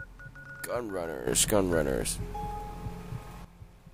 Gunrunners, gunrunners.